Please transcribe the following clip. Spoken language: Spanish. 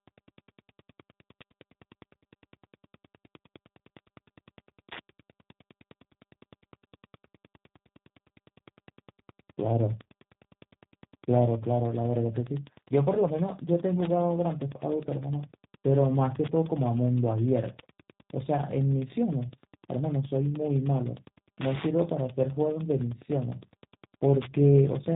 Claro, claro, claro, la verdad que sí. Yo por lo menos, yo te he jugado Grand Theft Auto, hermano, pero más que todo como a mundo abierto. O sea, en misiones, hermano, soy muy malo. No sirvo para hacer juegos de misiones. Porque, o